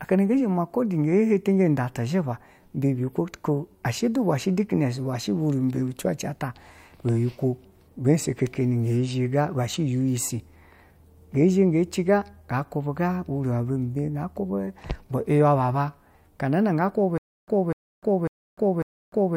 gen te geni ata tizhi ba biyikwo oko a she ibwe shi deaconess ibwe shi bi hirubibwe nu chuch ata noyikwo, bosekenigen zhe ga ibe shi u.ɛ. C gen zhe ga ci ga, gaba bihirubi bwe ga ku ba biuya ba iba akana ga kuba